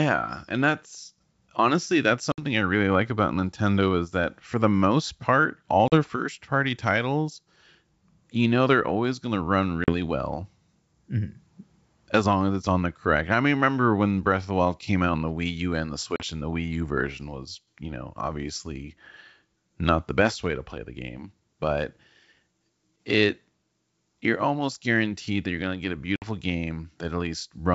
Yeah, and that's honestly that's something I really like about Nintendo is that for the most part, all their first party titles, you know, they're always going to run really well. Mm-hmm. As long as it's on the correct. I mean, remember when Breath of the Wild came out on the Wii U and the Switch, and the Wii U version was, you know, obviously not the best way to play the game, but it you're almost guaranteed that you're going to get a beautiful game that at least